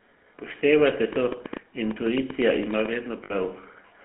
Upoštevajte to, intuicija ima vedno prav.